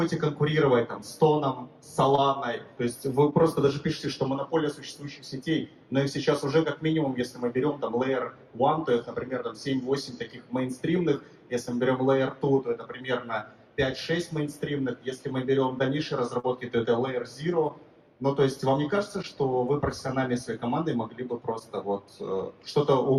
будете конкурировать там, с Тоном, с Соланой? То есть вы просто даже пишете, что монополия существующих сетей, но их сейчас уже как минимум, если мы берем там Layer 1, то это например, там 7-8 таких мейнстримных. Если мы берем Layer 2, то это примерно 5-6 мейнстримных. Если мы берем дальнейшие разработки, то это Layer Zero. Ну, то есть вам не кажется, что вы профессиональной своей командой могли бы просто вот э, что-то